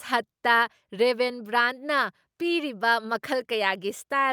ꯍꯠꯇ Ray Ban ꯕ꯭ꯔꯥꯟꯗꯅ ꯄꯤꯔꯤꯕ ꯃꯈꯜ ꯀꯌꯥꯒꯤ ꯁ꯭ꯇꯥꯏꯜꯁꯤꯡ